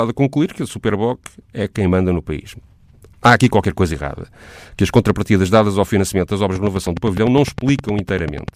a concluir que a Superboc é quem manda no país. Há aqui qualquer coisa errada. Que as contrapartidas dadas ao financiamento das obras de renovação do pavilhão não explicam inteiramente.